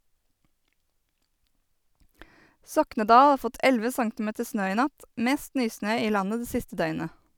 Soknedal har fått elleve centimeter snø i natt, mest nysnø i landet det siste døgnet.